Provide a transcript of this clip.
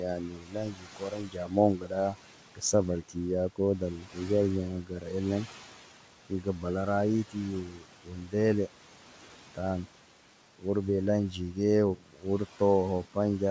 yani lanji kɔre nja mɔŋ ɗa. Ge sabar ki ya ko dal ge ŋger ya̰ gar elen, ŋge bala ra hiti oo ndele tan. Or ɓe lanji he urut, toho faɲ nja